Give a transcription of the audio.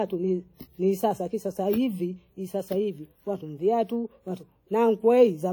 mi- misasa lakini sasa hivi ni sasa hivi watu mviatu, watu na nkweli